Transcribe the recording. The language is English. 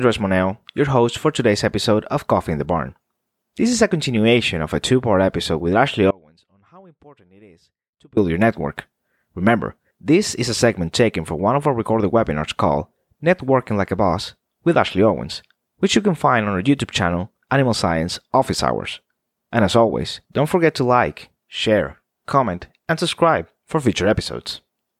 Andres Monell, your host for today's episode of Coffee in the Barn. This is a continuation of a two part episode with Ashley build your network. Remember, this is a segment taken from one of our recorded webinars called Networking Like a Boss with Ashley Owens, which you can find on our YouTube channel, Animal Science Office Hours. And as always, don't forget to like, share, comment, and subscribe for future episodes.